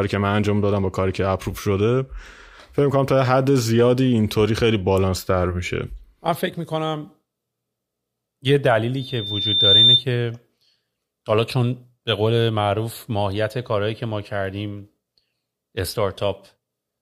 که من انجام دادم با کاری که اپروف شده فکر میکنم تا حد زیادی اینطوری خیلی بالانس تر میشه من فکر میکنم یه دلیلی که وجود داره اینه که حالا چون به قول معروف ماهیت کارهایی که ما کردیم استارتاپ